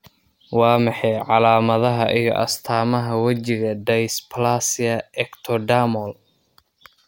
Waa maxay calaamadaha iyo astaamaha wejiga dysplasia ectodermal?